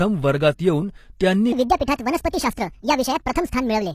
वर्गात यॆऊन त्यांनी विद्यापीठात वनस्पतिशास्त्र या विषयात प्रथम स्थान मिळवले.